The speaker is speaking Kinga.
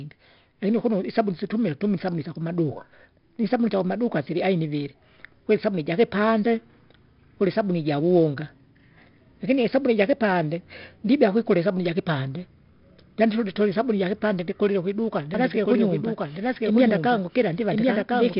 Lakini kuno isabuni situmila utumila isyakumaduka, nisabuni syakumaduka sili aina iviri, kuli sabuni jakipande, kulisabuni jawunga, lakini isabuni ijakipande ndibea kwikula isabuni jakipande, pyandituditola isabuni jakipande ndikolile kwiduka, ndinasike kunymba, imwenda gangu gila ndiva ndikambikile